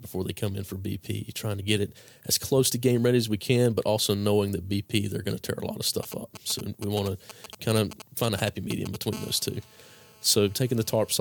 before they come in for BP, trying to get it as close to game ready as we can, but also knowing that BP, they're going to tear a lot of stuff up. So we want to kind of find a happy medium between those two. So taking the tarps